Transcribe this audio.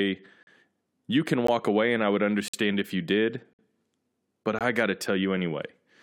you can walk away and I would understand if you did, but I got to tell you anyway.